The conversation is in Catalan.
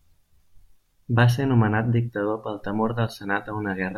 Va ser nomenat dictador pel temor del senat a una guerra